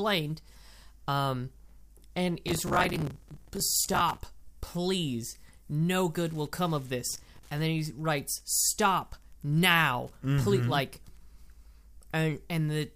explained um, and is writing stop please no good will come of this and then he writes stop now mm-hmm. please like and and the,